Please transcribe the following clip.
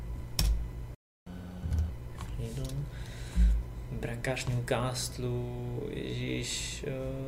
Friedl. Brankář Newcastle, ježíš.